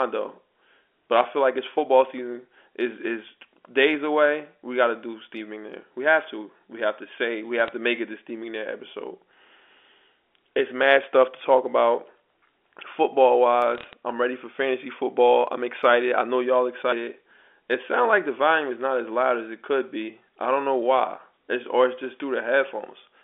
Rondo. But I feel like it's football season is is days away. We gotta do Steve McNair. We have to. We have to say we have to make it the Steve McNair episode. It's mad stuff to talk about football wise. I'm ready for fantasy football. I'm excited. I know y'all excited. It sounds like the volume is not as loud as it could be. I don't know why. It's or it's just through the headphones.